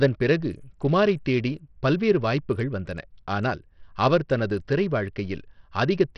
அதன் பிறகு, குமாரைத் தேடி பல்வேறு வாய்ப்புகள் வந்தன, ஆனால் அவர் தனது திரை வாழ்க்கையில் அதிகத்